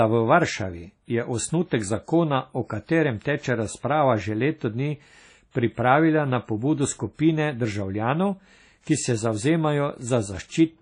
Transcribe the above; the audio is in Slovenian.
v Varšavi je osnutek zakona, o katerem teče razprava že leto dni, pripravila na pobudo skupine državljanov, ki se zavzemajo za zaščito